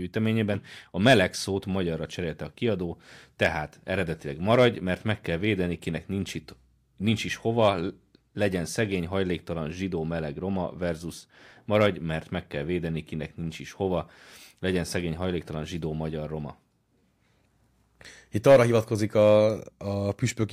gyűjteményében. A meleg szót magyarra cserélte a kiadó, tehát eredetileg maradj, mert meg kell védeni, kinek nincs, itt, nincs is hova, legyen szegény, hajléktalan, zsidó, meleg, roma versus maradj, mert meg kell védeni, kinek nincs is hova, legyen szegény, hajléktalan, zsidó, magyar, roma. Itt arra hivatkozik a, a püspöki